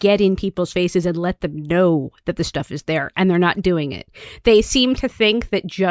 get in people's faces and let them know that the stuff is there and they're not doing it they seem to think that just